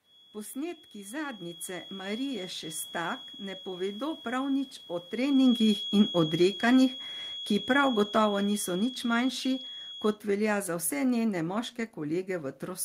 Posnetki zadnjice Marije Šestak ne povedo prav nič o treningih in odrekanjih, ki prav gotovo niso nič manjši, kot velja za vse njene moške kolege v